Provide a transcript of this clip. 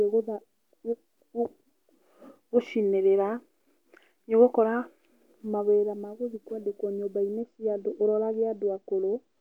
gũthiĩ gũcinĩrĩra, nĩ ugũkora mawĩra ma gũthiĩ kwandĩkwo nyũmba-inĩ cia andũ ũrorage andũ akũrũ,